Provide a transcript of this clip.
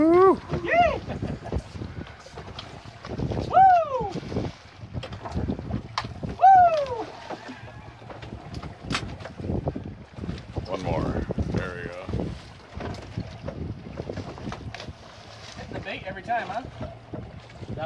Woo! Yeah. Woo! Woo! One more. There we go. Hitting the bait every time, huh? That